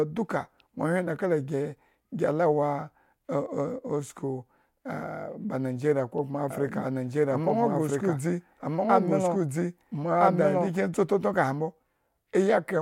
duka nwo hwen lo kala gi ala wo usku ba nigeria kokuma africa ambo nwo gre usku aame la moa da arekyen dzu to tno ekahembo ayikre